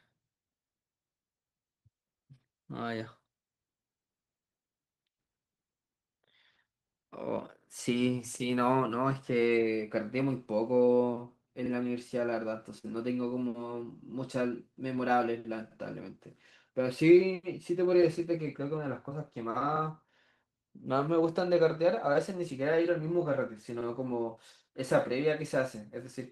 Ah, ya. Oh, sí, sí, no, no, es que carteé muy poco en la universidad, la verdad, entonces no tengo como muchas memorables, lamentablemente. Pero sí, sí te podría decirte que creo que una de las cosas que más, más me gustan de cartear, a veces ni siquiera ir al mismo carrete, sino como esa previa que se hace, es decir,